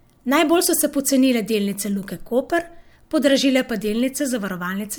Najbolj so se pocenile delnice Luke Koper, podražile pa delnice Zavarovalnice